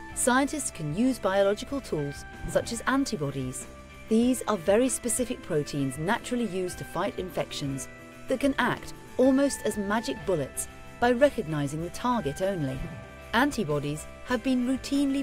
scientists can use biological tools such as antibodies. These are very specific proteins naturally used to fight infections that can act almost as magic bullets by recognising the target only. Antibodies have been routinely